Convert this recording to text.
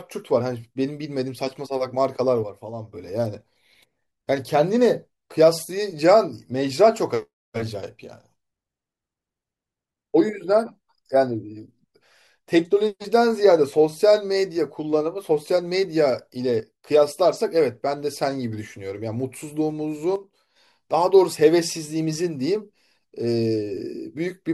cartçurt var. Hani benim bilmediğim saçma salak markalar var falan böyle yani. Yani kendini kıyaslayacağın mecra çok acayip yani. O yüzden yani Teknolojiden ziyade sosyal medya kullanımı, sosyal medya ile kıyaslarsak evet ben de sen gibi düşünüyorum. Yani mutsuzluğumuzun daha doğrusu hevessizliğimizin diyeyim e, büyük bir